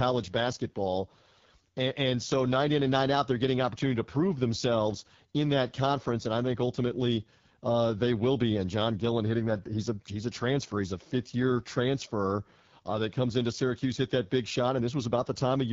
college basketball. And, and so, night in and night out, they're getting opportunity to prove themselves in that conference. And I think ultimately, uh, they will be in. John Gillon hitting that. He's a he's a transfer. He's a fifth year transfer. Uh, that comes into Syracuse hit that big shot, and this was about the time a